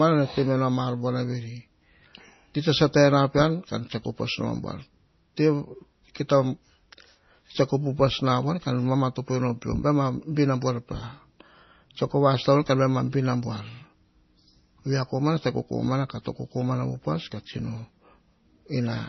nen temenu a maar buar veri. Ti tsa sata ena peom, kan tsiako upas nom a buar. Kita tsiako upas na voan, kan mamatopo nom pio. Baim a bin a buar, tsiako vasata voan kom baim a bin buar, oyia komana tsa ta o kokomana. Kata o kokomana vo upas, ka tsino